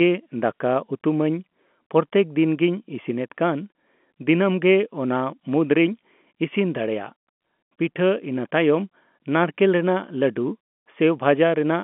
ᱫᱟᱠᱟ ᱩᱛᱩᱢᱟᱧ ᱯᱨᱚᱛᱮᱠ ᱫᱤᱱ ᱜᱤᱧ ᱤᱥᱤᱱᱮᱫ ᱠᱟᱱ ᱫᱤᱱᱟᱹᱢ ᱜᱮ ᱚᱱᱟ ᱢᱩᱫᱽᱨᱮᱧ ᱤᱥᱤᱱ ᱫᱟᱲᱮᱹᱭᱟᱜᱼᱟ ᱯᱤᱴᱷᱟᱹ ᱤᱱᱟᱹ ᱛᱟᱭᱚᱢ ᱱᱟᱨᱠᱮᱞ ᱨᱮᱱᱟᱜ ᱞᱟᱹᱰᱩ ᱥᱮᱣᱵᱷᱟᱡᱟ ᱨᱮᱱᱟᱜ